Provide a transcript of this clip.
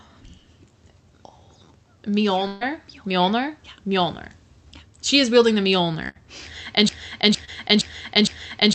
Mjolnir. Mjolnir. Yeah. Mjolnir. Yeah. She is wielding the Mjolnir. And